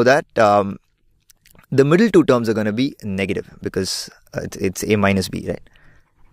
that um, the middle two terms are going to be negative because uh, it's, it's a minus b, right?